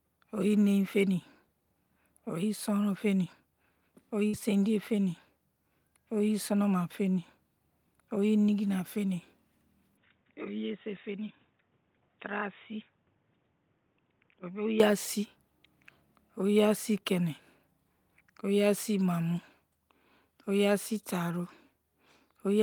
oyi nein fini, oyisoronfini, oyi seindei fini, oyi sonoma fini, oyi nigina fini, oyi ese fini, tarausi, oyi asi, oyi asi mo keni, oyi asi mamu, oyi asi taru, oyi